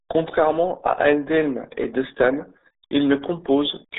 Contrairement à Aldhelm et Dunstan, il ne compose que